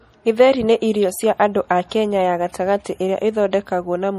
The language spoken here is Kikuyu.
Githeri nĩ irio cia andũ a Kenya ya gatagatĩ iria ithondekagwo na mũtu na